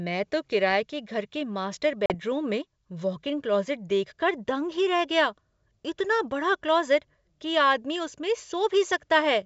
मैं तो किराए के घर के मास्टर बेडरूम में वॉक इन क्लोसेट देख कर दंग ही रह गया, इतना बड़ा क्लोसेट कि आदमी उसमें सो भी सकता है।